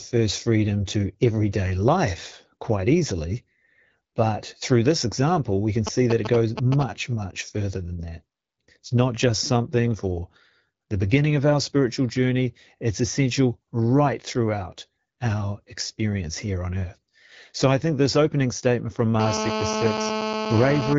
first freedom to everyday life quite easily. But through this example, we can see that it goes much, much further than that. It's not just something for the beginning of our spiritual journey, it's essential right throughout our experience here on earth. So I think this opening statement from Mars Sector 6, bravery